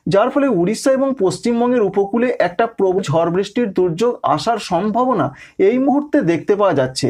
যার ফলে উড়িষ্যা এবং পশ্চিমবঙ্গের উপকূলে একটা প্রবল ঝড় বৃষ্টির দুর্যোগ আসার সম্ভাবনা এই মুহূর্তে দেখতে পাওয়া যাচ্ছে